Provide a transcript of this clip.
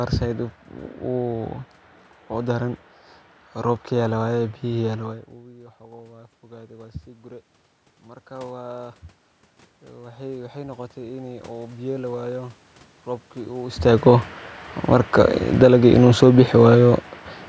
sait udaran dacday, biya ayaa lawaaye, marka waxaay noqote in biya lawaayo, roobki uu istaago, marka dalagi uuso bixi wayo